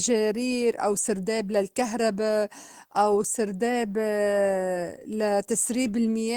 للمجارير أو سرْداب للكهربا أو سرداب لا تسريب المِياه